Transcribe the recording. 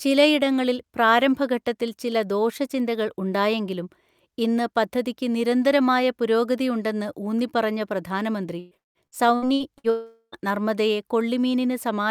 ചിലയിടങ്ങളില് പ്രാരംഭഘട്ടത്തില് ചില ദോഷചിന്തകള് ഉണ്ടായെങ്കിലും, ഇന്ന് പദ്ധതിക്ക് നിരന്തരമായ പുരോഗതിയുണ്ടെന്ന് ഊന്നിപ്പറഞ്ഞ പ്രധാനമന്ത്രി, സൗനി നർമദയെ കൊള്ളിമീനിന്